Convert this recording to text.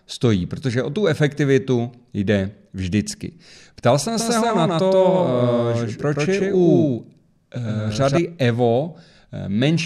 stojí, protože o tu efektivitu jde vždycky. Ptal jsem se ho na to, proč je u řady EVO Menší